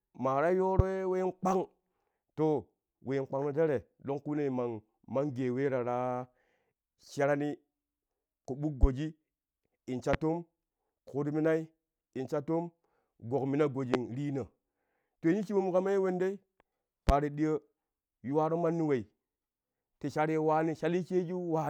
ma ta yooroi ween kpang to ween kpang no tere longkunee man man gee wee ta waraa sherani ƙuɓuk goji in sha toom kuut minai in sha toom ƙu mina gojin reeno to yanzu shiɓomu kama ye wendei paaro ɗiyoo yuwaro manni wei ti sharri waani shalii sheeju waani